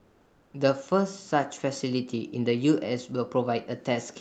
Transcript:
the first such facility in the U S will provide A test